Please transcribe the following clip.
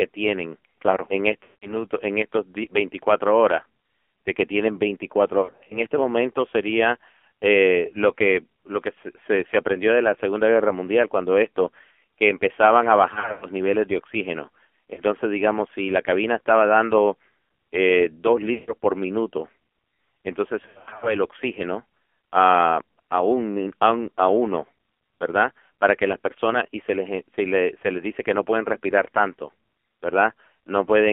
tienen claro. en estos minutos, en estos 24 horas, de que tienen 24 horas. En este momento sería eh, lo que, lo que se aprendió de la Segunda Guerra Mundial cuando esto, que empezaban a bajar los niveles de oxígeno. Entonces, digamos, si la cabina estaba dando eh, dos litros por minuto, entonces se bajaba el oxígeno a, un, a, uno, ¿verdad? Para que las personas, y se les, se les, dice que no pueden respirar tanto, ¿verdad? No